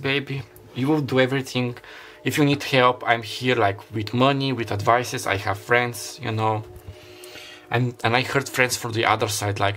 baby you will do everything if you need help i'm here like with money with advices i have friends you know and and i heard friends from the other side like